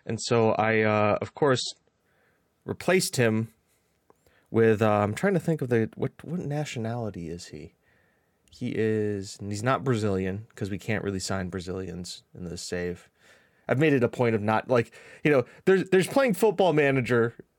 and so I uh, of course replaced him with uh, I'm trying to think of the what what nationality is he? He is he's not Brazilian because we can't really sign Brazilians in this save. I've made it a point of not like you know there's there's playing Football Manager